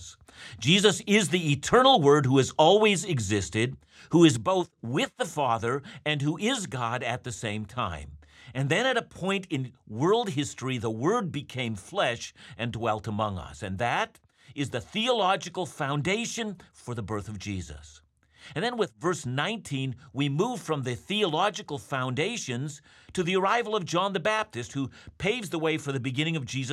Jesus is the eternal Word who has always existed, who is both with the Father and who is God at the same time. And then at a point in world history, the Word became flesh and dwelt among us. And that is the theological foundation for the birth of Jesus. And then with verse 19, we move from the theological foundations to the arrival of John the Baptist, who paves the way for the beginning of Jesus'